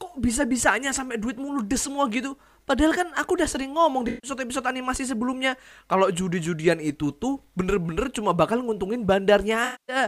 kok bisa-bisanya sampai duit meludes semua gitu. Padahal kan aku udah sering ngomong di episode-episode animasi sebelumnya kalau judi-judian itu tuh bener-bener cuma bakal nguntungin bandarnya aja.